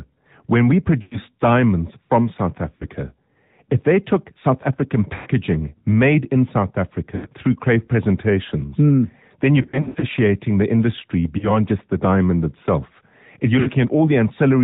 when we produce diamonds from South Africa, if they took South African packaging made in South Africa through Crayve Presentations, mm. then you're beneficiating the industry beyond just the diamond itself. You're looking at all the ancillary